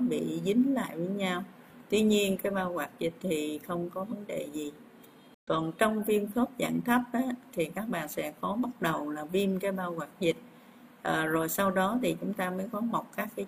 bị dính lại với nhau tuy nhiên cái bao hoạt dịch thì không có vấn đề gì còn trong viêm khớp dạng thấp á, thì các bạn sẽ có bắt đầu là viêm cái bao hoạt dịch à, rồi sau đó thì chúng ta mới có mọc các cái